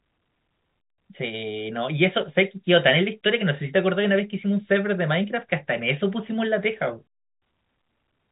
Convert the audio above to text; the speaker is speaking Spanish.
sí, no. Y eso, sé que quedó tan en la historia que no sé si te acordás de una vez que hicimos un server de Minecraft que hasta en eso pusimos la teja.